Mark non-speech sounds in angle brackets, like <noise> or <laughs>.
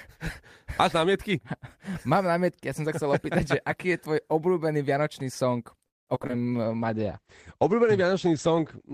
<laughs> Máš námietky? <laughs> Mám námietky, ja som sa chcel opýtať, že aký je tvoj obľúbený vianočný song, okrem eh, Madea? Obľúbený vianočný song?